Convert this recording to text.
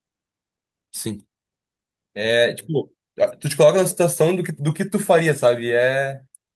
Sim. É, tipo, tu te coloca na situação do que, do que tu faria, sabe? É,